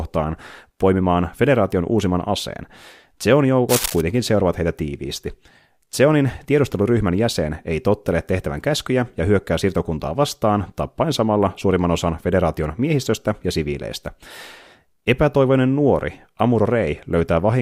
poimimaan federaation uusimman aseen. Zeon joukot kuitenkin seuraavat heitä tiiviisti. Seonin niin, tiedusteluryhmän jäsen ei tottele tehtävän käskyjä ja hyökkää siirtokuntaa vastaan, tappaen samalla suurimman osan federaation miehistöstä ja siviileistä. Epätoivoinen nuori Amur Rei löytää